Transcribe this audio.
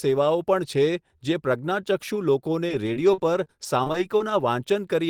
સેવાઓ પણ છે જે પ્રજ્ઞાચક્ષુ લોકોને રેડિયો પર સામયિકોના વાંચન કરી